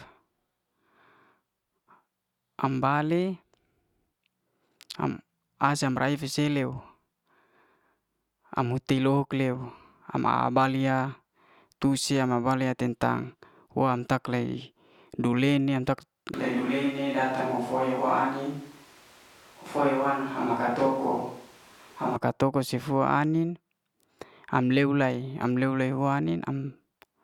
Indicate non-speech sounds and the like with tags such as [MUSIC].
am bale [HESITATION] am bale am rafe seleuw am uhti lok leuw am abalia tu se am bale tentang huan tak le du'le ni du'leni datang ho foya wo ai'nin hama ka toko hama ka toko sifua ai'nin [HESITATION] am lew lay hua ai'nin, am